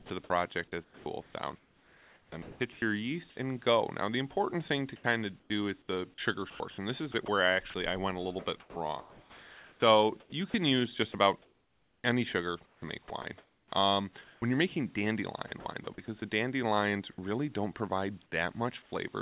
the project as it cools down then pitch your yeast and go. Now the important thing to kind of do with the sugar source, and this is where I actually I went a little bit wrong. So you can use just about any sugar to make wine. Um, when you're making dandelion wine, though, because the dandelions really don't provide that much flavor,